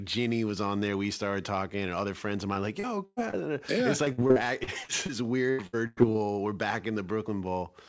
Ginny was on there. We started talking and other friends of mine like yo, yeah. it's like we're at, it's this weird virtual. We're back in the Brooklyn Bowl.